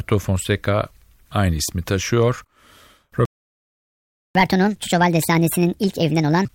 Fonseca aynı ismi taşıyor. Roberto'nun Chucho Valdes'le annesinin ilk evinden olan